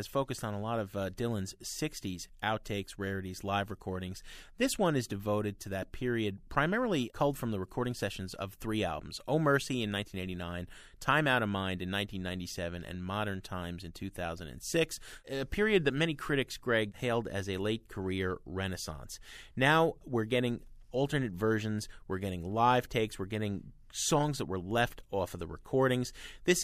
focused on a lot of uh, Dylan's 60s outtakes, rarities, live recordings, this one is devoted to that period, primarily culled from the recording sessions of three albums Oh Mercy in 1989, Time Out of Mind in 1997, and Modern Times in 2006, a period that many critics, Greg, hailed as a late career renaissance. Now we're getting alternate versions. We're getting live takes. We're getting songs that were left off of the recordings. This